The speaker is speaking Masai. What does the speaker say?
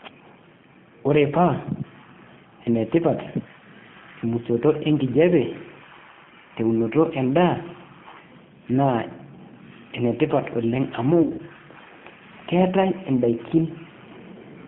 Ore paa enetipat emusoto enkijepe teunoto endaa ,naa enetipat oleng amu keetae ndaikin